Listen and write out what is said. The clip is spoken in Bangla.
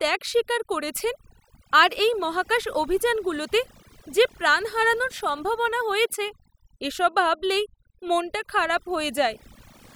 ত্যাগ স্বীকার করেছেন, আর এই মহাকাশ অভিযানগুলোতে যে প্রাণ হারানোর সম্ভাবনা হয়েছে, এসব ভাবলেই মনটা খারাপ হয়ে যায়ে।